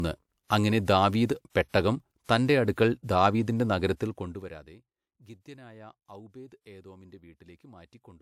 അങ്ങനെ ദാവീദ് പെട്ടകം തന്റെ അടുക്കൽ ദാവീദിന്റെ നഗരത്തിൽ കൊണ്ടുവരാതെ ഗിത്യനായ ഔബേദ് എദോമിന്റെ വീട്ടിലേക്കു മാറ്റി